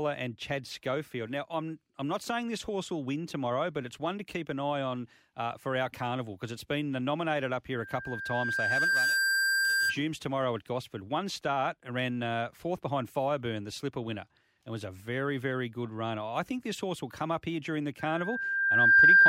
and Chad Schofield. Now, I'm I'm not saying this horse will win tomorrow, but it's one to keep an eye on uh, for our carnival because it's been nominated up here a couple of times. They haven't run it, but it resumes tomorrow at Gosford. One start ran uh, fourth behind Fireburn, the slipper winner was a very, very good run. I think this horse will come up here during the carnival, and I'm pretty